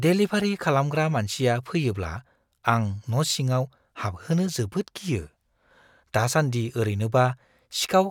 Delivery खालामग्रा मानसिया फैयोब्ला आं न' सिङाव हाबहोनो जोबोद गियो। दासान्दि ओरैनोबा सिखाव